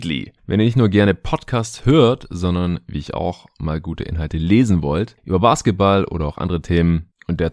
Readly. Wenn ihr nicht nur gerne Podcasts hört, sondern wie ich auch mal gute Inhalte lesen wollt, über Basketball oder auch andere Themen, und